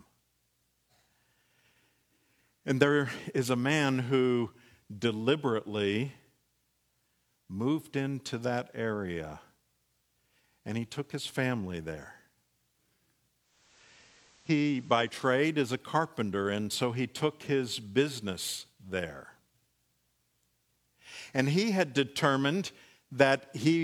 And there is a man who deliberately moved into that area and he took his family there. He, by trade, is a carpenter, and so he took his business there. And he had determined that he